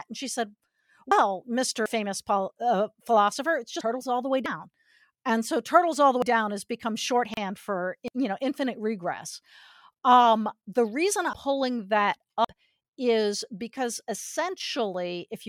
and she said well mr famous pol- uh, philosopher it's just turtles all the way down and so turtles all the way down has become shorthand for in you know infinite regress. Um, the reason I'm pulling that up is because essentially, if